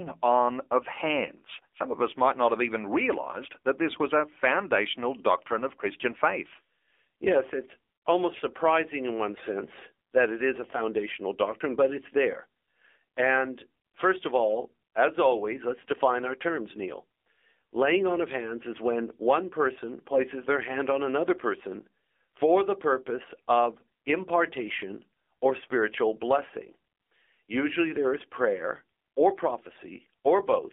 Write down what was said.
on of hands. Some of us might not have even realized that this was a foundational doctrine of Christian faith. Yes, it's almost surprising in one sense that it is a foundational doctrine, but it's there. And first of all, as always, let's define our terms, Neil. Laying on of hands is when one person places their hand on another person for the purpose of impartation or spiritual blessing. Usually there is prayer or prophecy or both